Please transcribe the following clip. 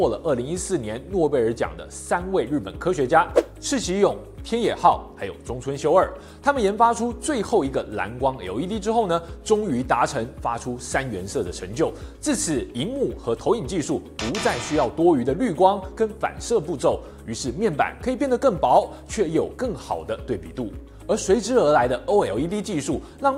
了2014年诺贝尔奖的三位日本科学家赤崎勇、天野浩，还有中村修二，他们研发出最后一个蓝光 LED 之后呢，终于达成发出三原色的成就。至此，荧幕和投影技术不再需要多余的绿光跟反射步骤，于是面板可以变得更薄，却有更好的对比度。而随之而来的 OLED 技术，让